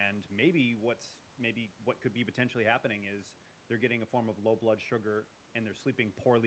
and maybe what's maybe what could be potentially happening is they're getting a form of low blood sugar and they're sleeping poorly